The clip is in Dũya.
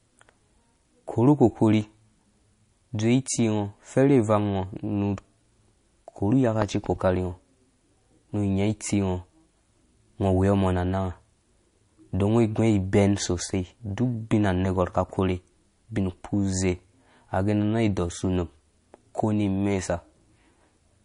korhu kokarhi dzowe itsi ngɔ fɛrhe ivang ngɔ nu korhu iya kaci kokarha ngɔ nu nya itsi ngɔ ngɔ weyɔ mɔ na nengha don nga gungɔ ibɛn sosei duk ubin anergwar ka korhe ubin kpu ku ze age na nang dɔsu num ko ni imesa